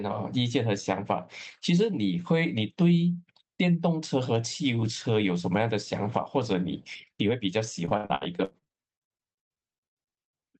哦，意见和想法。其实你会，你对电动车和汽油车有什么样的想法，或者你你会比较喜欢哪一个？